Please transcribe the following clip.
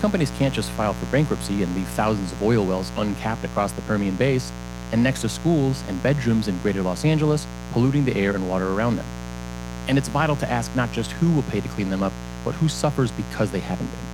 companies can't just file for bankruptcy and leave thousands of oil wells uncapped across the Permian Basin and next to schools and bedrooms in greater Los Angeles, polluting the air and water around them. And it's vital to ask not just who will pay to clean them up, but who suffers because they haven't been.